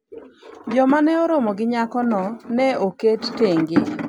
joma ne oromo gi nyako no ne oket thenge